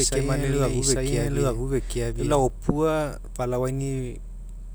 fekemalele isa aga lau afufekeafia lau laopua fala ainui